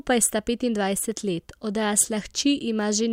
sta petindvajset let, odrasla hči ima že